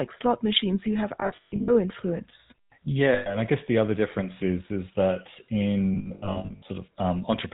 like slot machines, you have absolutely no influence. Yeah, and I guess the other difference is is that in um, sort of um,